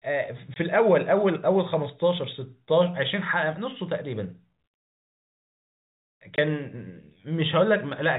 آه، في الاول اول اول 15 16 20 حلقه نصه تقريبا كان مش هقول لك لا